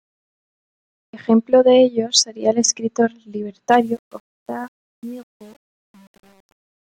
Ejemplo de ello sería el escritor libertario Octave Mirbeau, entre otros.